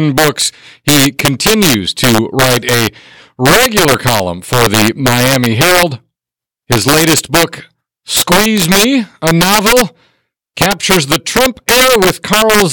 books. He continues to write a regular column for the Miami Herald. His latest book, Squeeze Me, a novel, captures the Trump era with Carl's